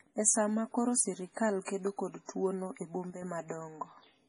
e sama koro sirikal kedo kod tuono e bombe madongo